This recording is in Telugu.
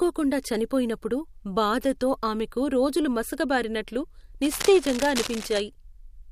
అనుకోకుండా చనిపోయినప్పుడు బాధతో ఆమెకు రోజులు మసకబారినట్లు నిస్తేజంగా అనిపించాయి.